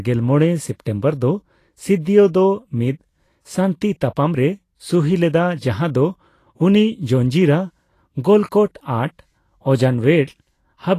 ᱵᱟᱨᱜᱮᱞ ᱢᱚᱲᱮ ᱥᱯᱴᱮᱢᱵᱚᱨ ᱫᱚ ᱥᱤᱫᱫᱤᱭᱚ ᱫᱚ ᱢᱤᱫ ᱥᱟᱹᱱᱛᱤ ᱛᱟᱯᱟᱢ ᱨᱮ ᱥᱩᱦᱤ ᱞᱮᱫᱟ ᱡᱟᱦᱟ ᱫᱚ ᱩᱱᱤ ᱡᱚᱱᱡᱤᱨᱟ, ᱜᱚᱞᱠᱚᱴ ᱟᱴ ᱚᱸᱡᱟᱱᱣᱮᱞ